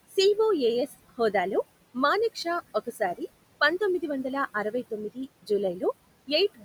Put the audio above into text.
COAS హోదాలో, Manekshaw ఒకసారి పంతొమ్మిది వందల అరవైతొమ్మిది జూలైలో ఎయిట్